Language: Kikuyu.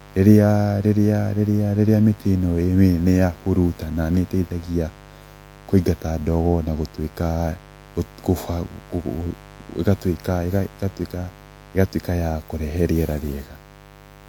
rĩrĩa mĩtĩ yahuruta nĩĩteithagia kũingata ndogo na gũtuĩka ya kũrehe rĩera rĩega.